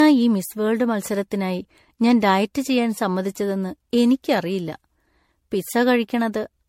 ഈ miss world മത്സരത്തിനായി ഞാൻ ഡയറ്റ് ചെയ്യാൻ സമ്മതിച്ചതെന്ന് എനിക്കറിയില്ല. പിസ്സ കഴിക്കണത്